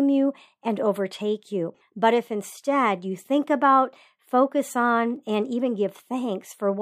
you and overtake you. But if instead you think about, focus on, and even give thanks for